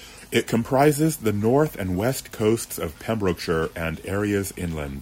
It comprises the north and west coasts of Pembrokeshire and areas inland.